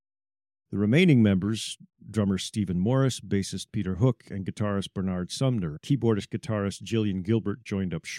The remaining members, drummer Stephen Morris, bassist Peter Hook, and guitarist Bernard Sumner, keyboardist guitarist Gillian Gilbert joined up